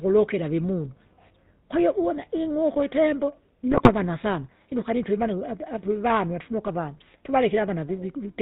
vimunu. Kwahiyo uwona ing'uku itembo, jinokwa avana sana, inuka kani tuivane aga tuivanwa tunoka avana, tuvalekire avana vi- vi- vikenza